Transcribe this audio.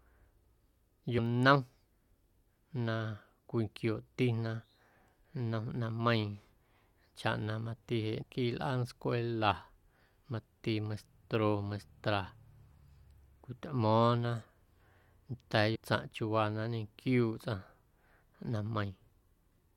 yonom na cwinquiooꞌtina nnom ꞌnaaⁿmeiiⁿꞌ chaꞌ na mati jeꞌ naquiiꞌ lꞌaa ntscwela mati meistro, meistra cwitꞌmo̱o̱ⁿna nda̱a̱ yoꞌtsaⁿꞌ chiuuwaa na nñequiuuꞌ tsꞌaⁿ ꞌnaⁿmeiiⁿ.